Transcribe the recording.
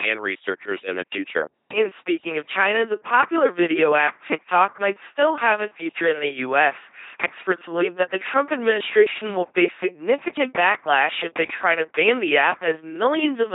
and researchers in the future. And speaking of China, the popular video app TikTok might still have a future in the US. Experts believe that the Trump administration will face significant backlash if they try to ban the app, as millions of